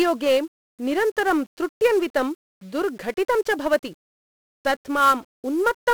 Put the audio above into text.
Video game निरन्तरं त्रुट्यन्वितं दुर्घटितं च भवति। तत् माम् उन्मत्तं